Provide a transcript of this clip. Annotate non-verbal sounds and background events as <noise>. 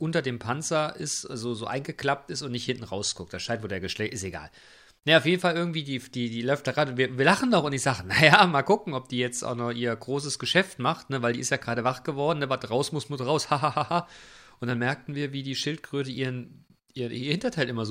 unter dem Panzer ist, so, so eingeklappt ist und nicht hinten rausguckt. Das scheint wohl der Geschlecht, ist egal. Naja, auf jeden Fall irgendwie, die, die, die läuft da gerade. Wir, wir lachen doch und ich sage, <laughs> naja, mal gucken, ob die jetzt auch noch ihr großes Geschäft macht, ne? weil die ist ja gerade wach geworden, ne? was raus muss, muss raus, <laughs> hahaha. und dann merkten wir, wie die Schildkröte ihren, ihr, ihr Hinterteil immer